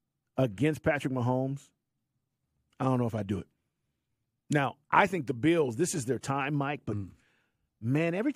against Patrick Mahomes, I don't know if I do it. Now, I think the Bills, this is their time, Mike, but mm. man, every